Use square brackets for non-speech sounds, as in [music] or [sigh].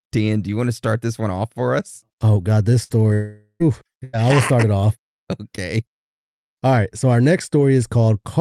Dan, do you want to start this one off for us? Oh God, this story. Ooh, yeah, I will start it [laughs] off. Okay. All right. So our next story is called